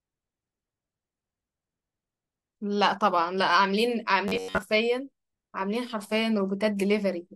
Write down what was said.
لا طبعا لا عاملين عاملين حرفيا عاملين حرفيا روبوتات دليفري